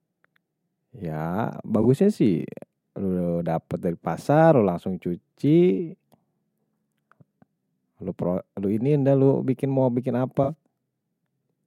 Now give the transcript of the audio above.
Ya, bagusnya sih, lu dapet dari pasar, lu langsung cuci, lu ini, lu mau bikin apa.